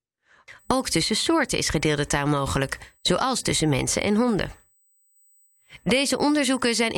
Ook tussen soorten is gedeelde taal mogelijk, zoals tussen mensen en honden. Deze onderzoeken zijn